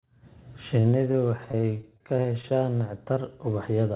Shinnidu waxay ka heshaa nectar ubaxyada.